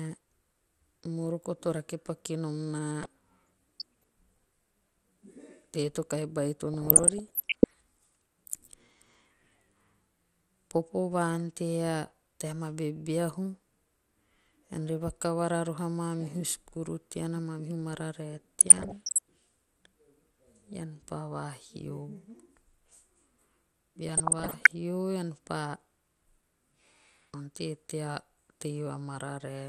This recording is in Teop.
moroko to rake paku kinom naa e teie to kahi baitono rori. popo va ante a taem a bebeahu. ean re vakovara roho amaamihu skuru tean. amaamihu mararae tean ean pa vohio. Bean vahio ean pa ante tea tei va mararae